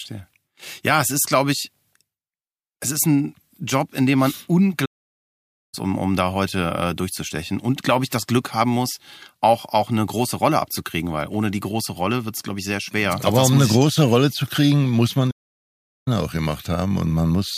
verstehe. Ja, es ist, glaube ich, es ist ein Job, in dem man unglaublich um, um da heute äh, durchzustechen. Und, glaube ich, das Glück haben muss, auch, auch eine große Rolle abzukriegen, weil ohne die große Rolle wird es, glaube ich, sehr schwer. Aber um eine große Rolle zu kriegen, muss man kleine auch gemacht haben. Und man muss